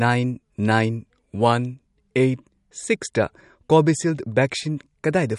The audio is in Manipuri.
ꯅꯥꯏꯟ ꯅꯥꯏꯟ ꯋꯥꯟ ꯑꯩꯠ ꯁꯤꯛꯁꯇ ꯀꯣꯕꯤꯁꯤꯜ ꯚꯦꯛꯁꯤꯟ ꯀꯗꯥꯏꯗ